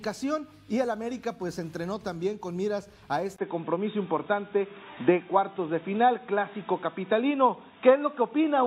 comunicación y el América pues entrenó también con miras a este compromiso importante de cuartos de final, clásico capitalino. ¿Qué es lo que opina